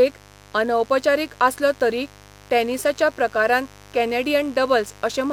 एक, अनौपचारीक आसलो तरीय, टेनिसाच्या प्रकाराक कॅनॅडियन डबल्स अशें